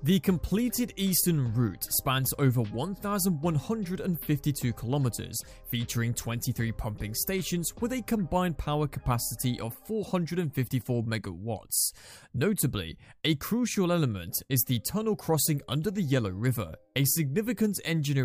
The completed eastern route spans over 1,152 kilometers, featuring 23 pumping stations with a combined power capacity of 454 megawatts. Notably, a crucial element is the tunnel crossing under the Yellow River, a significant engineering